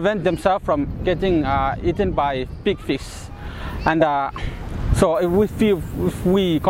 prevent themselves from getting uh, eaten by big fish. And uh, so if we, if we